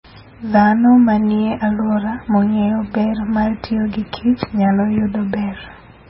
Dhano manie alwora mong'eyo ber mar tiyo gi kich nyalo yudo ber.